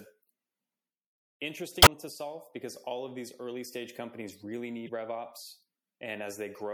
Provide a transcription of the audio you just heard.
interesting to solve because all of these early stage companies really need RevOps. And as they